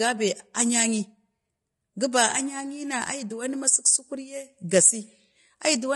ga be anyanyi goba anyanyi na ai duwan ma suk sukwar yaa ga se, ai dowun